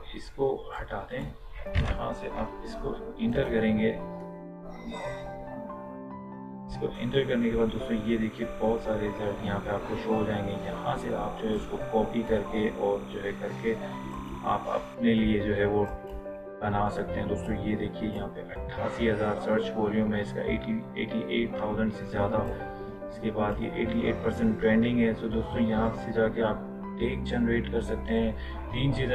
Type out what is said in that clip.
इसको हटा दें यहाँ से आप इसको इंटर करेंगे इसको इंटर करने के बाद दोस्तों ये देखिए बहुत सारे रिजल्ट यहाँ पे आपको शो हो जाएंगे यहाँ से आप जो है उसको कॉपी करके और जो है करके आप अपने लिए जो है वो बना सकते हैं दोस्तों ये देखिए यहाँ पे अट्ठासी हज़ार सर्च वॉल्यूम है इसका एटी एटी एट थाउजेंड से ज़्यादा इसके बाद ये एटी एट परसेंट ट्रेंडिंग है तो दोस्तों यहाँ से जाके आप टेक जनरेट कर सकते हैं तीन चीज़ें